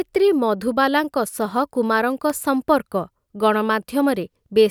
ମଧୁବାଲାଙ୍କ ସହ କୁମାରଙ୍କ ସମ୍ପର୍କ ଗଣମାଧ୍ୟମରେ ବେଶ୍